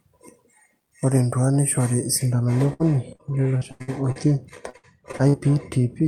ore entuaa neishori isindanoni okuni leilo shani oji IPTp